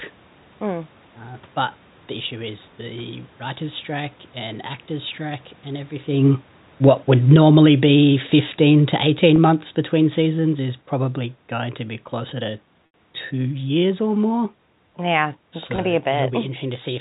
Mm. Uh, but the issue is the writers' strike and actors' strike and everything. What would normally be 15 to 18 months between seasons is probably going to be closer to two years or more. Yeah, it's so going to be a bit. It'll be interesting to see if